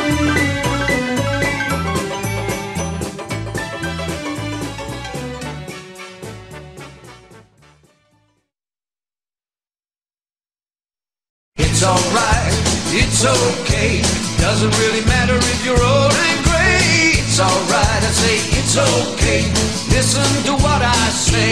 alright, it's okay. Doesn't really matter if you're old and gray. It's alright, I say it's okay. Listen to what I say.